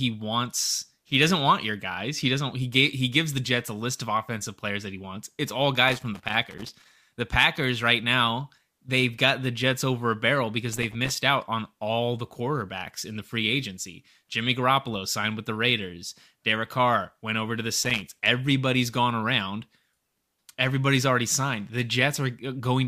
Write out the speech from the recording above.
He wants he doesn't want your guys. He doesn't. He gave, he gives the Jets a list of offensive players that he wants. It's all guys from the Packers. The Packers right now they've got the Jets over a barrel because they've missed out on all the quarterbacks in the free agency. Jimmy Garoppolo signed with the Raiders. Derek Carr went over to the Saints. Everybody's gone around. Everybody's already signed. The Jets are going